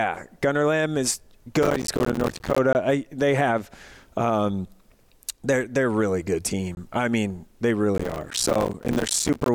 yeah, Gunnar Lamb is good. He's going to North Dakota. I, they have. Um, they're they're a really good team. I mean, they really are. So, and they're super